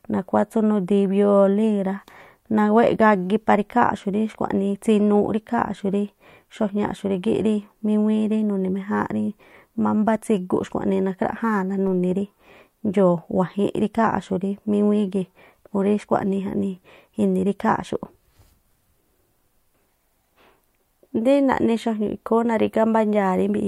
nakuá tsú nudiii̱ biolín rá, nawéꞌ gagi para ikháa̱nꞌxu̱ rí tsinuu ri ikháa̱nꞌxu̱ rí xuajñaꞌxu̱ míŋuíí rí nuni̱ méjáánꞌ rí mámbá tsigu xkuaꞌnii nakhráꞌjaa̱nla nuni̱ ndxoo̱ wajin rí ikháa̱nꞌxu̱ rí míŋuíí gii̱ murí xkuaꞌnii ini̱ rí ikháa̱nꞌxu̱ꞌ. Rí naꞌni xuajñu̱ꞌ ikhúún narigá mbá ndxaa̱ rí